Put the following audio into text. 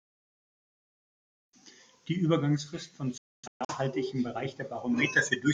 Die Übergangsfrist von zwei Jahren halte ich im Bereich der Barometer für